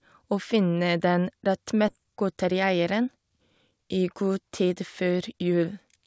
å finne den rettmessige godterieieren i god tid før jul.